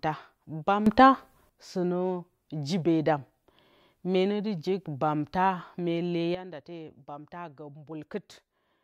Bamta sɨnǝ jibedam mene dɨ jik bamta mye le yandate bamta agǝ mbǝlkut